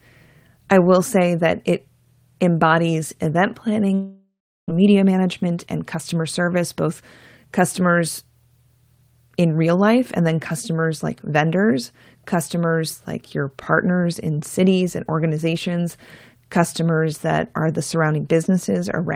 I will say that it embodies event planning media management and customer service, both customers in real life, and then customers like vendors, customers like your partners in cities and organizations, customers that are the surrounding businesses